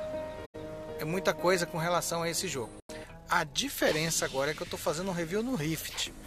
muita coisa com relação a esse jogo. A diferença agora é que eu estou fazendo um review no Rift.